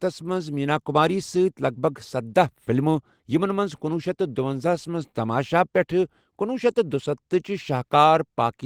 وقتَس منٛز میٖنا کُماری سۭتۍ لگ بگ سداہَ فِلمہٕ یِمن منٛز کنوہ شیتھ تہٕ دُونزاہ ہس منٛز تَماشا پیٚٹھٕہ کنۄہ شیتھ تہٕ دُستتھَ تٕچہِ شاہكار پاکیٖزاہ